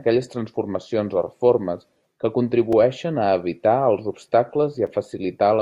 aquelles transformacions o reformes que contribueixen a evitar els obstacles i a facilitar